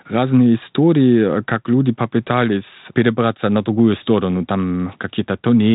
разные истории, как люди попытались перебраться на другую сторону. Там какие-то тоннели